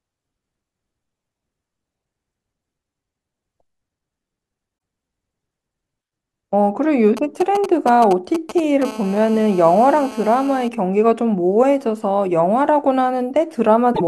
어, 그리고 요새 트렌드가 OTT를 보면은 영화랑 드라마의 경계가 좀 모호해져서 영화라고는 하는데 드라마처럼